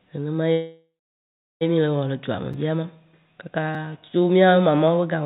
nenema ye mì le wɔm le dua me fia ye ma. Kakaaa tso mìa mamawo be game